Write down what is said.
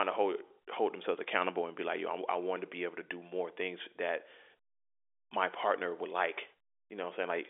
to hold hold themselves accountable and be like, yo, I, I want to be able to do more things that my partner would like. You know, I'm saying like